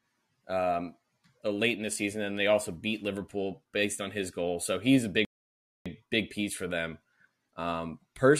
um, late in the season, and they also beat Liverpool based on his goal. So he's a big, big piece for them. Um, personally,